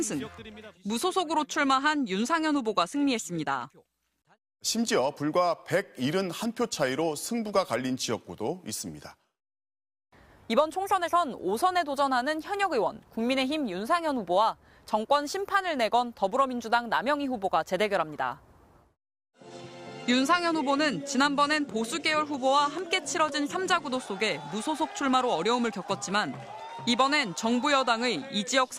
무소속으로 출마한 윤상현 후보가 승리했습니다. 심지어 불과 171표 차이로 승부가 갈린 지역구도 있습니다. 이번 총선에선 5선에 도전하는 현역 의원 국민의힘 윤상현 후보와 정권 심판을 내건 더불어민주당 남영희 후보가 재대결합니다. 윤상현 후보는 지난번엔 보수 계열 후보와 함께 치러진 3자 구도 속에 무소속 출마로 어려움을 겪었지만 이번엔 정부 여당의 이 지역